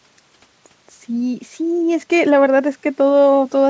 sí, sí, es que la verdad es que todo, todo